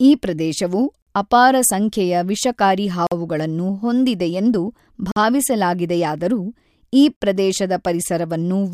ಈ ಪ್ರದೇಶವು ಅಪಾರ ಸಂಖ್ಯೆಯ ವಿಷಕಾರಿ ಹಾವುಗಳನ್ನು ಹೊಂದಿದೆಯೆಂದು ಭಾವಿಸಲಾಗಿದೆಯಾದರೂ ಈ ಪ್ರದೇಶದ ಪರಿಸರವನ್ನು